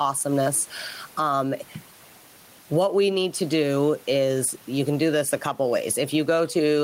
awesomeness um, what we need to do is you can do this a couple ways if you go to